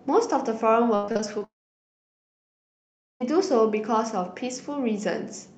most of the foreign workers who do so because of peaceful reasons